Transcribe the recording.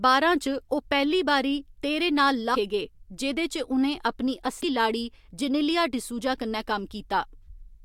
बारां च, ओह् पैह्ली बारी तेरे नाल लव दिक्खे गे, जेह्दे च उ'नें अपनी असली लाड़ी जेनेलिया डिसूजा कन्नै कम्म कीता।